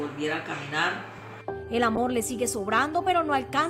volviera a caminar el amor le sigue sobrando, pero no alcanza